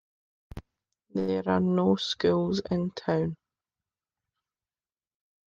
There are no schools in town.